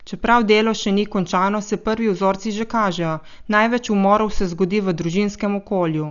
Čeprav delo še ni končano, se prvi vzorci že kažejo: "Največ umorov se zgodi v družinskem okolju.